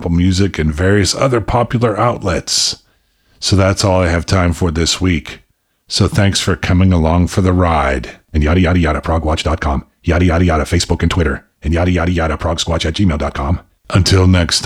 Music, and various other popular outlets. So that's all I have time for this week. So thanks for coming along for the ride. And yada yada yada, progwatch.com, yada yada yada, Facebook and Twitter, and yada yada yada, progsquatch at gmail.com. Until next